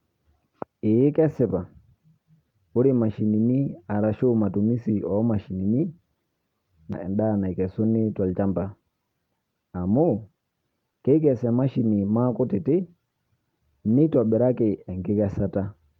Eeh kesipa, ore imashinini arashu matumisi oomashinini eendaa naikesuni tolchamba. Amu keikes emashini maakutiti neitobiraki enkikesata